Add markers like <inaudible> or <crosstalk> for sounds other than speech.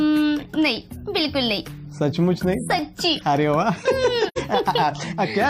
हम्म, नहीं बिल्कुल नहीं सचमुच नहीं सच्ची अरे वाह हम्म। <laughs> क्या